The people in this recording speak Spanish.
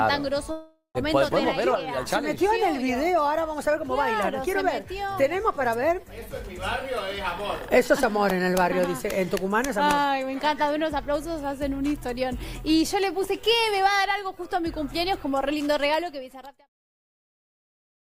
tan grosso comento. Te metió en el video, ahora vamos a ver cómo bailar Quiero ver. Tenemos para ver. Eso es mi barrio es amor. Eso es amor en el barrio, dice. En Tucumán es amor. Ay, me encanta. De unos aplausos hacen un historión. Y yo le puse, que Me va a dar algo justo a mi cumpleaños como re lindo regalo que Bizarrap te aplauda al Challenge. Re buena